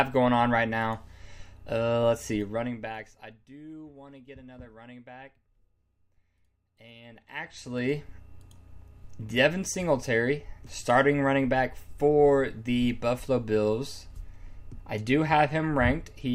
going on right now. Uh, let's see, running backs. I do want to get another running back. And actually, Devin Singletary, starting running back for the Buffalo Bills. I do have him ranked. He